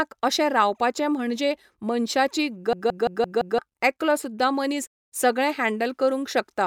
अशें रावपाचें म्हणजे मनशाची एकलो सुद्दां मनीस सगळें हँडल करूंक शकता.